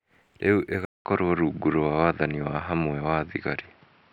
rĩu ĩgakorwo rungu rwa wathani wahamwe wa thigari.